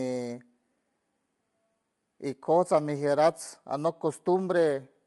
ikojts amijierajts anok costumbre